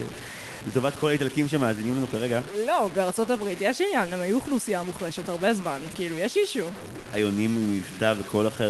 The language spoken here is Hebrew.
לטובת כל האיטלקים שמאזינים לנו כרגע. לא, בארצות הברית יש עניין, הם היו אוכלוסייה מוחלשת הרבה זמן, כאילו, יש אישו. היונים עם מבטא וקול אחר,